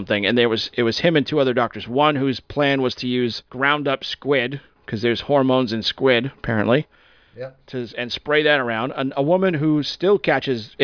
something, and there was it was him and two other doctors. One whose plan was to use ground up squid because there's hormones in squid apparently. Yeah. To, and spray that around. And a woman who still catches